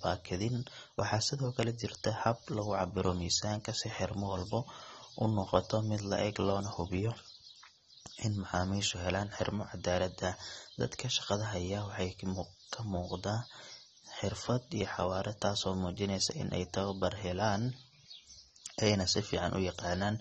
bakamin, waxaa sido kale jirta hab lagu cabiro mizanka si xirma walbo unoqota oona lahubiyo si dadka helaan xirma cadaalad ah, dadka shaqada haaya waxaa kamuqda xirfad iyo xawaara taas oo keneysa in aay tababar helaan,